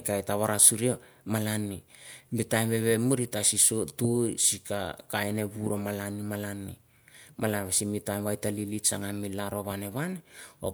ka e ta varasuria malan ni, bu taim vevemuir i ta si so tur sika kain e vur malan ni, malan simi taim e ta lili tsanga mi lalro vanevan, ok